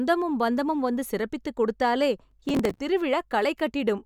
சொந்தமும் பந்தமும் வந்து சிறப்பித்துக் கொடுத்தாலே இந்த திருவிழா களை கட்டிடும்